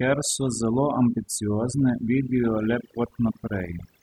Ker so zelo ambiciozne, vidijo le pot naprej.